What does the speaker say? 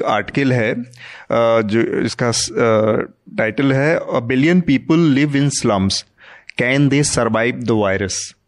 article है जो इसका टाइटल है a billion people live in slums can they survive the virus